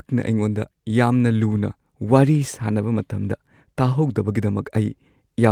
ꯅꯍꯥꯛꯅ ꯑꯩꯉꯣꯟꯗ ꯌꯥꯝꯅ ꯂꯨꯅ ꯋꯥꯔꯤ ꯁꯥꯅꯕ ꯃꯇꯝꯗ ꯇꯥꯍꯧꯗꯕꯒꯤꯗꯃꯛ ꯑꯩ